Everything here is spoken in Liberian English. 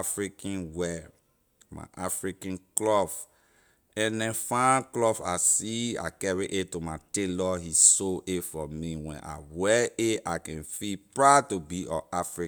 african wear my african cloth any fine cloth I see I can carry it to my tailor he sew it for me when I wear a I can feel proud to be a african